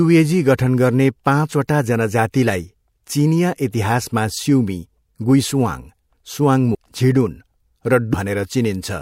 युएजी गठन गर्ने पाँचवटा जनजातिलाई चिनियाँ इतिहासमा सिउमी, गुइसुआङ, सुआङ्मो, झिडुन र भनेर चिनिन्छ।